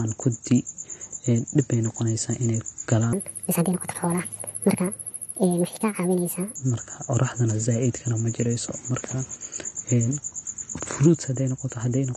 xoolaha markaa ee maxay ka caawineysaa marka qoraahdana zaidkana ma jireyso marka en fruits haday noqoto haday